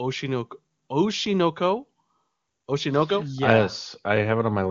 Oshi no Ko? Oshinoko Oshi no Ko? Yes, I have it on my